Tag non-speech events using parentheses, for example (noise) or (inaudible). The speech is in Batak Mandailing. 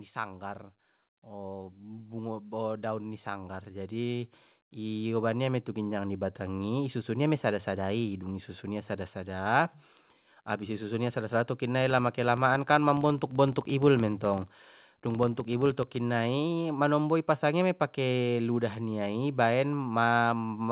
sanggar (hesitation) daun ni sanggar jadi ioban ia mei tu ginjang ni batang i i susun ia mei sada sada i, i susun ia sada sada tokinnai lama kelamaan mambontuk-bontuk ibul mentong dung bontuk ibul tokinnai manombo ipasang ia mei pake ludah nia i baen